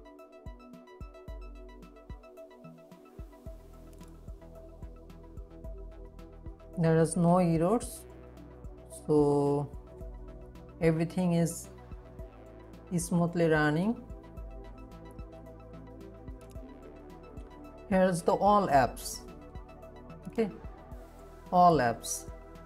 there is no errors so everything is smoothly running here's the all apps okay all apps